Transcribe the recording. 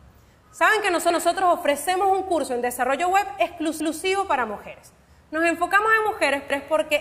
Saben que nosotros ofrecemos un curso en desarrollo web exclusivo para mujeres. Nos enfocamos en mujeres porque